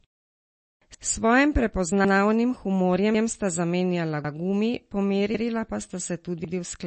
S svojim prepoznavnim humorjem sta zamenjala gumi, pomerila pa sta se tudi v